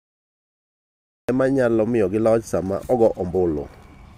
emanyalo miyogi loch sama ogo ombulu.